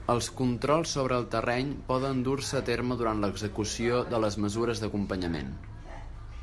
Els controls sobre el terreny poden dur-se a terme durant l'execució de les mesures d'acompanyament.